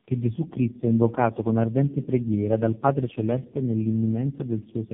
Che Gesù Cristo ha invocato con ardente preghiera dal Padre celeste nell’imminenza del suo